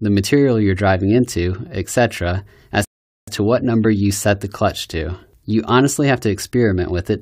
the material you're driving into, etc., as to what number you set the clutch to. You honestly have to experiment with it